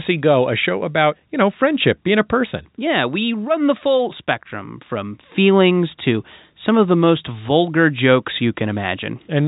Jesse Go, a show about, you know, friendship, being a person. Yeah, we run the full spectrum from feelings to some of the most vulgar jokes you can imagine. And